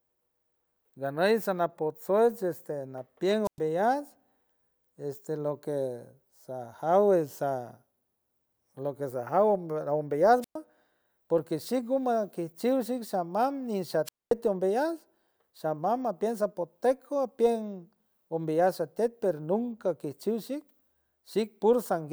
Ganuy samat potsoj este mapient umbeyuts este lo que sajaw es sa lo que sajaw umbeyuts pue porque xik guma quejchiuch xik xamam ni xatyety umbeyuts xamam mapients zapoteco apuent umbeyuts xatyety per nunca quijchiu xik, xik pursanguey